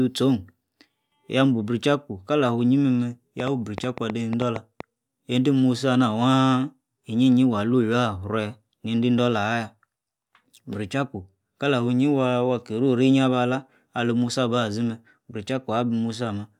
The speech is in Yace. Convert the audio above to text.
stor ya buo biechaku afuyi meme ya wi biechaku ade ni-idola ende musi ana waa ini-yi wa lu-orua fre ne-ende idola aya brechu kala afuyi aki ri ori ni-aba lan ali musi aba zimeh brechaku abi musi aba